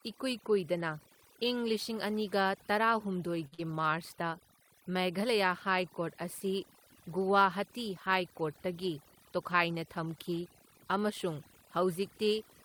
ꯏꯀꯨꯏ ꯀꯨꯏꯗꯅ ꯏꯪ ꯂꯤꯁꯤꯡ ꯑꯅꯤꯒ ꯇꯔꯥꯍꯨꯝꯗꯣꯢꯒꯤ ꯃꯥꯔꯁꯇ ꯃꯦꯘꯥꯂꯌꯥ ꯍꯥꯏ ꯀꯣꯔꯠ ꯑꯁꯤ ꯒꯨꯋꯥꯍꯇꯤ ꯍꯥꯏ ꯀꯣꯔꯠꯇꯒꯤ ꯇꯣꯈꯥꯏꯅ ꯊꯝꯈꯤ ꯑꯃꯁꯨꯡ ꯍꯧꯖꯤꯛꯇꯤ